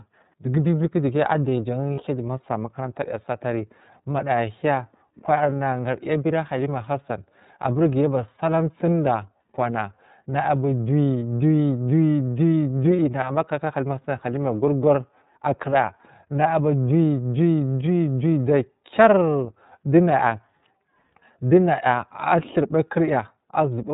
biyibi kudige adariyi jan headmaster satur manaya ahiya kwayarna hariya abira halima gu hassan aburi gaya aba salamsunda kwana nay aba dowuyi dowuyi dowuyi naya makur akura halimagu hassun halima gar gar akira ya nay aba duwua dawawi dakir dunaya dunaya alorbakor ya asubu